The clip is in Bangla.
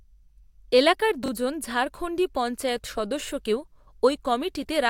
এলাকার দুজন ঝাড়খণ্ডী পঞ্চায়েত সদস্যকেও ওই কমিটিতে